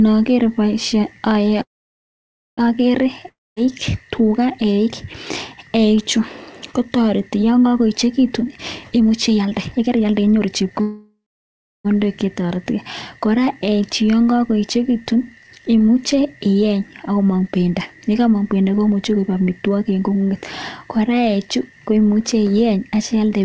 naager boishoni agere eiik tuga eiik kotyarii imuchii ialdee sinyoruu rapisheek yakealnde anan imuchii ialndee kwa pa keeny asikenyor pendo eiik